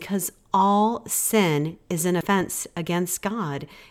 because all sin is an offense against God